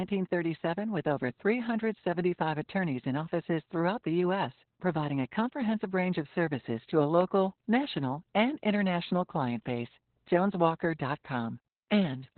1937 with over 375 attorneys in offices throughout the U.S., providing a comprehensive range of services to a local, national, and international client base. JonesWalker.com. And